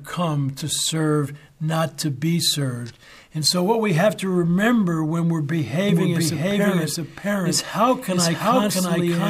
come to serve, not to be served. And so, what we have to remember when we're behaving as a parent is how can I constantly ask,